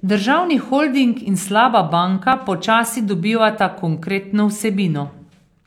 Državni holding in slaba banka počasi dobivata konkretno vsebino.